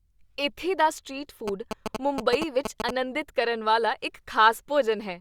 ਇੱਥੇ ਦਾ street food Mumbai ਵਿੱਚ ਅਨੰਦਿਤ ਕਰਨ ਵਾਲਾ ਇੱਕ ਖ਼ਾਸ ਭੋਜਨ ਹੈ।